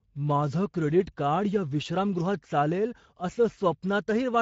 माझं credit card या विश्रामगृहात चालेल असं स्वप्नातही